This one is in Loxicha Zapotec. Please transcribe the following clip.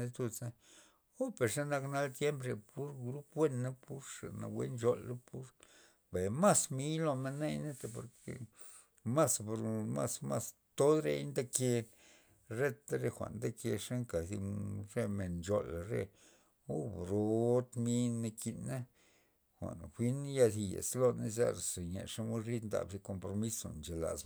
tudza uu per xe nak naya tiemp pur re anta grup buena anta nawue nchol grup pur mbay mas mi lomena iz ngenta por ke mas bro mas- mas toda nke key re jwa'n ndeke xa nka zi re men nchola re uu bro mi' nakina, jwa'n jwi'n ya thi yezloner za zera len xomod ryd ndab kompromis jwa'n chan